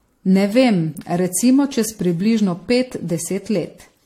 Ne vem, recimo čez približno pet, deset let.